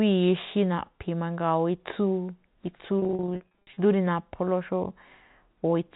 ixí naꞌphi̱i̱ mangaa o itsúu, itsúu xndú rí napholóꞌ, xó o